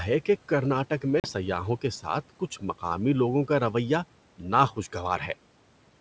ہے کہ کرناٹک میں سیاحوں کے ساتھ کچھ مقامی لوگوں کا رویہ ناخوشگوار ہے